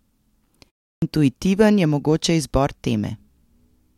Intuitiven je mogoče izbor teme.